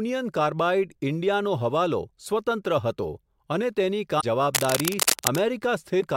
union carbide ઇન્ડિયાનો હવાલો, સ્વતંત્ર હતો, અને તેની જવાબદારી, અમેરિકા સ્થિત